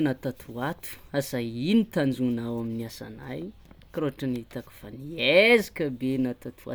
ana tatoato asa ino tanjona amy asana i kara ohatrany hitako niezaka be ana tato ho